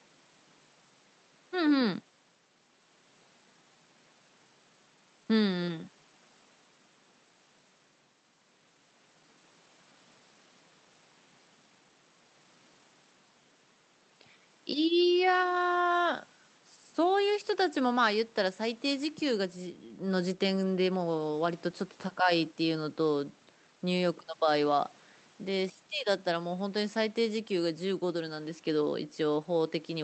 うんうん。うんいやー、そういう人たちもまあ言ったら最低時給がじ、の時点でもう割とちょっと高いっていうのと、ニューヨークの場合は。で、シティだったらもう本当に最低時給が15ドルなんですけど、一応法的に